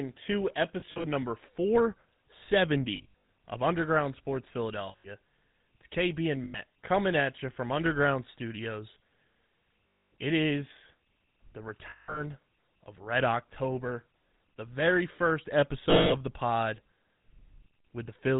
to episode number 470 of Underground Sports Philadelphia. It's KB and Matt coming at you from Underground Studios. It is the return of Red October, the very first episode of the pod with the